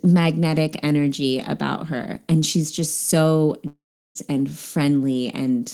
magnetic energy about her and she's just so and friendly and